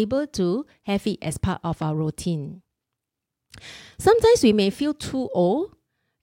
able to have it as part of our routine. Sometimes we may feel too old,